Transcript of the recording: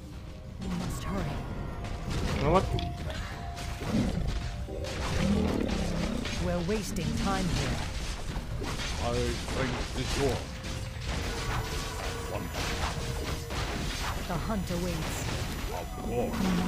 We must hurry. what? We're wasting time here. I bring this war. The hunt awaits. We must